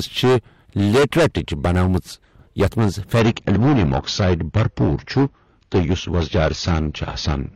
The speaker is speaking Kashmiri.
چھےٚ لیٹرایِٹٕچ بنٲومٕژ یَتھ منٛز فیرک ایلومینیم آکسائیڈ بَرپوٗر چھُ تہٕ یُس وۄزجار سان چھُ آسان